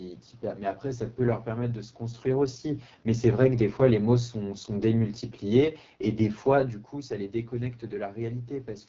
qui... per- Mais après, ça peut leur permettre de se construire aussi. Mais c'est vrai que des fois, les mots sont, sont démultipliés et des fois, du coup, ça les déconnecte de la réalité parce